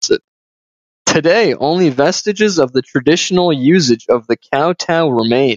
Today, only vestiges of the traditional usage of the kowtow remain.